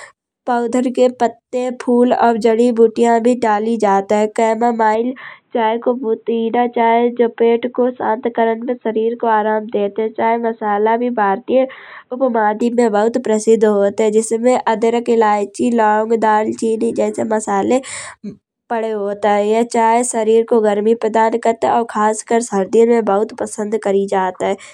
पौधन के पत्ते फूल और जड़ी बूटिया भी डाली जात है। कैमोमाइल चाय को पुदीना चाय जो पेट को शांत करान में शरीर को आराम देत है। चाय मसाला ही भारतीय उपमहाद्वीप में बहुत प्रसिद्ध होत है। जिसमें अदरक इलायची लौंग दालचीनी जैसे मसाले पड़े होत है। यह चाय शरीर को गरमि प्रदान करत है और खासकर सर्दियन में बहुत पसंद करी जात है।